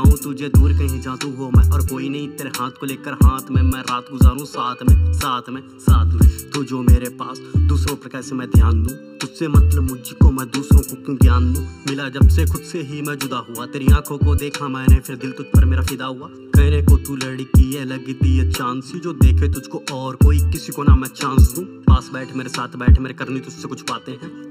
जाऊँ तुझे दूर कहीं जा तू हो मैं और कोई नहीं तेरे हाथ को लेकर हाथ में मैं रात गुजारूँ साथ में साथ में साथ में तू जो मेरे पास दूसरों पर कैसे मैं ध्यान दूँ खुद से मतलब मुझको मैं दूसरों को क्यों ज्ञान दूँ मिला जब से खुद से ही मैं जुदा हुआ तेरी आंखों को देखा मैंने फिर दिल तुझ पर मेरा फिदा हुआ कहने को तू लड़की है लगी थी चांस ही जो देखे तुझको और कोई किसी को ना मैं चांस दूँ पास बैठ मेरे साथ बैठ मेरे करनी तुझसे कुछ बातें हैं